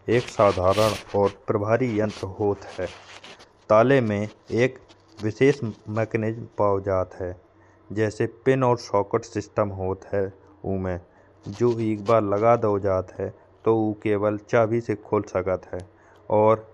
एक साधारण और प्रभारी यंत्र होत है। ताले ने एक विशेष मेकैनिज़्म पाओ जात है, जैसे पिन और शॉकेट सिस्टम होत है। उमें जो एक बार लगा दओ जात है तो ऊ केवल चाबी से खुल सकत है। और